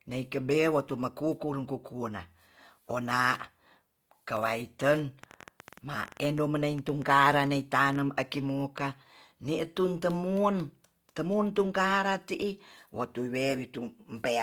neikebe wotu maku kurung kukuna wona kelaiten ma endo meneitum karanei tanem aki muka ni tu temun-temun tung kara te'i wotu wewi tu pelaa